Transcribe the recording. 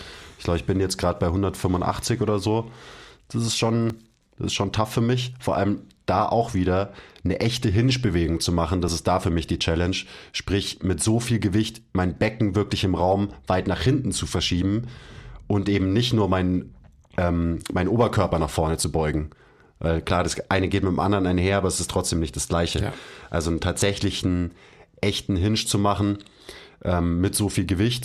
ich glaube, ich bin jetzt gerade bei 185 oder so das ist schon, das ist schon tough für mich. Vor allem da auch wieder eine echte Hinge-Bewegung zu machen, das ist da für mich die Challenge. Sprich, mit so viel Gewicht mein Becken wirklich im Raum weit nach hinten zu verschieben und eben nicht nur meinen ähm, mein Oberkörper nach vorne zu beugen. Weil klar, das eine geht mit dem anderen einher, aber es ist trotzdem nicht das Gleiche. Ja. Also einen tatsächlichen, echten Hinge zu machen ähm, mit so viel Gewicht